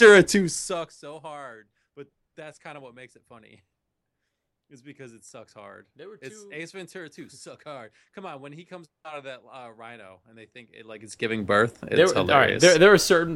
2 sucks so hard, but that's kind of what makes it funny. Is because it sucks hard. There were two... It's Ace Ventura 2 suck hard. Come on, when he comes out of that uh, rhino and they think it like it's giving birth, it's there, hilarious. All right, there, there are certain